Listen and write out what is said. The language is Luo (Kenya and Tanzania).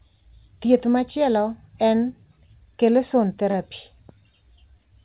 Thieth machielo en chelation therapy.